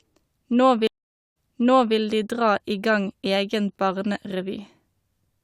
Nå vil de dra i gang egen barnerevy.